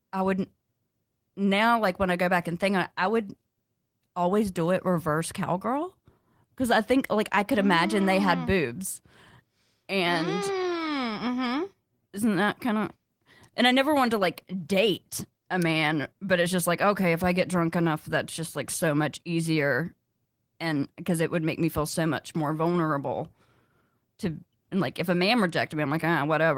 I wouldn't. Now, like when I go back and think I would always do it reverse cowgirl because I think like I could imagine mm. they had mm. boobs, and mm, mm-hmm. isn't that kind of and I never wanted to like date a man, but it's just like, okay, if I get drunk enough, that's just like so much easier. And because it would make me feel so much more vulnerable to, and like if a man rejected me, I'm like, ah, whatever.